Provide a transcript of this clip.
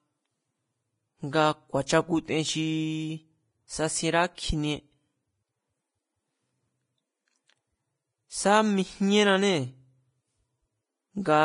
nga ku̱a̱chakuten xii sasienrá kjinie, sá mijíénnanée̱ nga